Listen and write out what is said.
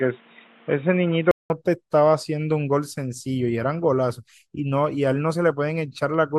es- ese niñito no te estaba haciendo un gol sencillo, y eran golazos, y no, y a él no se le pueden echar la